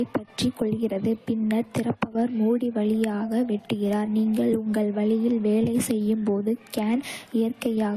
பற்றிக் கொள்கிறது. பின்னர் திறப்பவர் மூடி வழியாக வெட்டுகிறார். நீங்கள் உங்கள் வழியில் வேலை செய்யும் போது கேன் இயற்கையாகவே